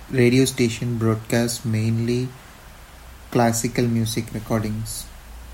radio station broadcast mainly classical music recordings.